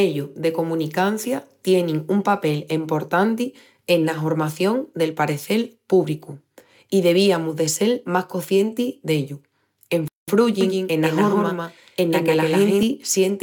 meyus de comunicancia tienin un papel emportanti ena hormación del parecel púbricu, i deviamus de sel más coscientis d'ellu. Enfruyin ena horma ena que la genti sienti